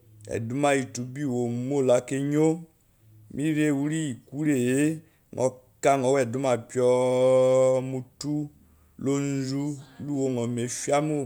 eduma iyiu to ba ewomo la keyo meri eweri ylekori hie nyo ka ngo wo eduma piio otoo ionzu lowongo mo efumo